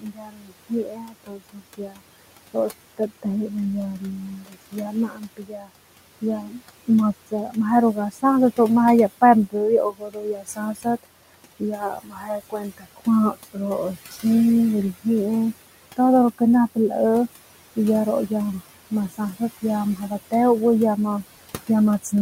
ru ljiee y ru stateje y ya naañp ya ru gasasat ru gasasat ndu ya pemp bibiu ya asasat ya meje kjuajauts ru kieng ru ljiee todo lo ke nep lii y ya ma sasat ya mjau dateu ya ma